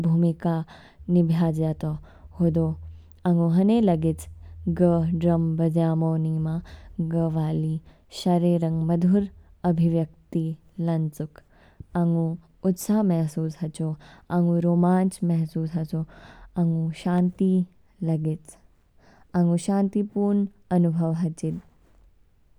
भूमिका निभयाजा तौ, हदौ आंगु हनै लागेच ग ड्रम बजयैमो निमा ग वाली शारे रंग मधुर अभिव्यक्ति लानचूक। आंगु उत्साह महसूस हाचौ, आंगु रोमांच महसुस हाचौ, आंगु शांति लागेच, आंगु शांतिपूर्ण अनुभव हाचिद।